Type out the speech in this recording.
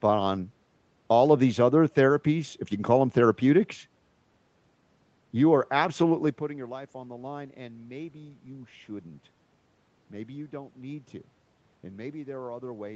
But on all of these other therapies, if you can call them therapeutics, you are absolutely putting your life on the line, and maybe you shouldn't. Maybe you don't need to. And maybe there are other ways